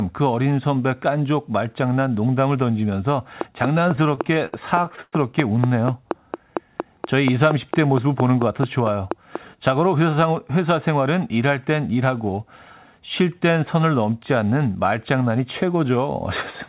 그 어린 선배 깐족 말장난 농담을 던지면서 장난스럽게 사악스럽게 웃네요. 저희 20, 30대 모습을 보는 것 같아서 좋아요. 자고로 회사, 회사 생활은 일할 땐 일하고 쉴 땐 선을 넘지 않는 말장난이 최고죠. 하셨습니다.